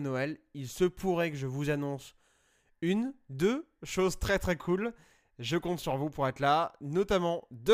Noël, il se pourrait que je vous annonce une, deux choses très très cool. Je compte sur vous pour être là, notamment demain